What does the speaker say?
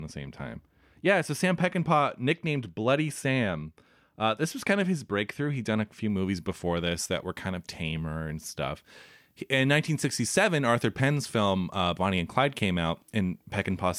the same time. Yeah, so Sam Peckinpah, nicknamed Bloody Sam. Uh, this was kind of his breakthrough. He'd done a few movies before this that were kind of tamer and stuff. In 1967, Arthur Penn's film uh, Bonnie and Clyde came out, and Peckinpah